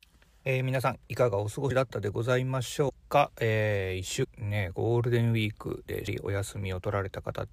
えー、皆さんいかがお過ごだったでございましょうか、えー、1週ねゴールデンウィークでりお休みを取られた方って